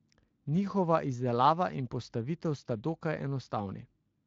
Njihova izdelava in postavitev sta dokaj enostavni.